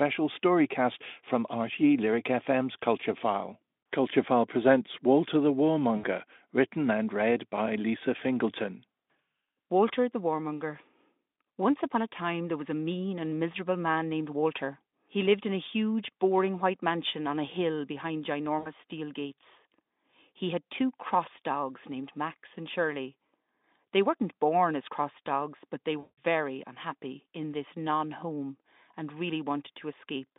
special storycast from RTE Lyric FM's Culture File. Culture File presents Walter the Warmonger, written and read by Lisa Fingleton. Walter the Warmonger. Once upon a time, there was a mean and miserable man named Walter. He lived in a huge, boring white mansion on a hill behind ginormous steel gates. He had two cross dogs named Max and Shirley. They weren't born as cross dogs, but they were very unhappy in this non home and really wanted to escape.